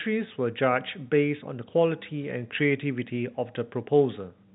entries were judged based on the quality and creativity of the proposal